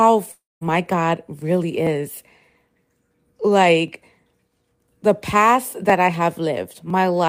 powerful my God really is. Like the past that I have lived, my